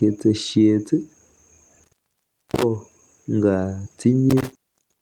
Ketesiet nga tinye